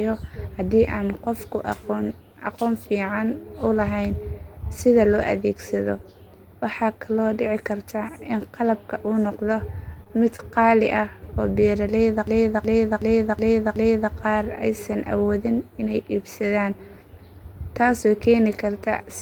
haddii aan qofku aqoon fiican u lahayn sida loo adeegsado. Waxaa kaloo dhici karta in qalabka uu noqdo mid qaali ah oo beeralayda qaar aysan awoodin inay iibsadaan, taasoo keeni karta